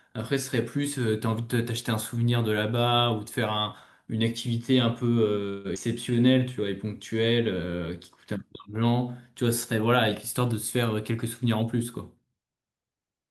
Après, ce serait plus, euh, t'as envie de t'acheter un souvenir de là-bas ou de faire un, une activité un peu euh, exceptionnelle, tu vois, et ponctuelle, euh, qui coûte un peu d'argent. Tu vois, ce serait, voilà, avec l'histoire de se faire euh, quelques souvenirs en plus, quoi.